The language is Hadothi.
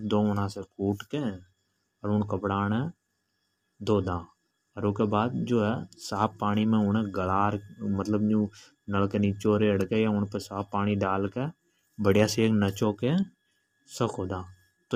धोवणा से कूट के धोदा। अर ऊँके बाद साफ पाणी मे से निकाल बड़िया सेक नचो के सको दा